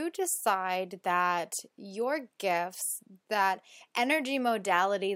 decide that your gifts, that energy modality